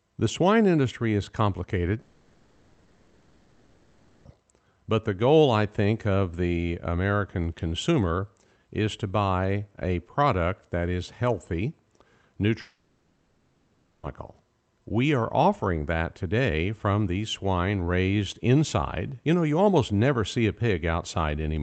The swine industry is complicated, But the goal, I think, of the American consumer is to buy a product that is healthy, nutritious, economical. We are offering that today from these swine raised inside. You know, you almost never see a pig outside